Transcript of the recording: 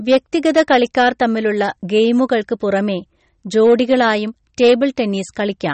വ്യക്തിഗത കളിക്കാർ തമ്മിലുള്ള ഗെയിമുകൾക്ക് പുറമേ, ജോഡികളായും ടേബിൾ ടെന്നീസ് കളിക്കാം.